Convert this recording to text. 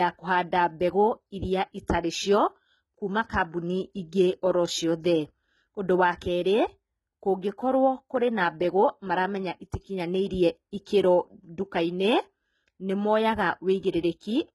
kũhanda mbegũ iria itarĩ cio kuuma kambuni ingĩ oro ciothe. Ũndũ wa keerĩ, kũngĩkorwo kwĩ na mbegũ maramenya itikinyanĩirie ikĩro nduka-inĩ, nĩmoyaga ũigĩrĩrĩki